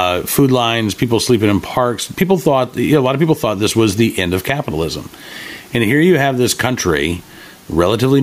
food lines, people sleeping in parks. People thought you know, a lot of people thought this was the end of capitalism, and here you have this country, relatively